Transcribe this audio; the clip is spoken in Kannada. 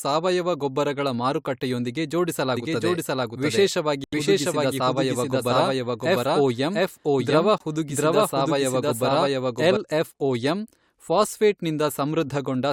ಸಾವಯವ ಗೊಬ್ಬರಗಳ ಮಾರುಕಟ್ಟೆಯೊಂದಿಗೆ ಜೋಡಿಸಲಾಗುತ್ತದೆ, ವಿಶೇಷವಾಗಿ ಹುದುಗಿಸಿದ ಸಾವಯವ ಗೊಬ್ಬರ ಎಫ್ಒಎಂ ದ್ರವ ಹುದುಗಿಸಿದ ಸಾವಯವ ಗೊಬ್ಬರ ಎಲ್ಎಫ್ಒಎಂ ಫಾಸ್ಫೇಟ್ನಿಂದ ಸಮೃದ್ಧಗೊಂಡ